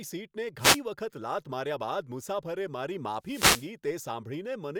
સીટને ઘણી વખત લાત માર્યા બાદ મુસાફરે મારી માફી માંગી તે સાંભળીને મને